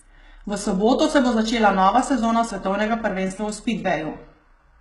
V soboto se bo začela nova sezona svetovnega prvenstva v spidveju.